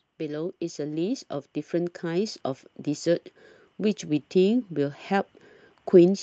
below is a list of different kinds of desserts which we think will help quench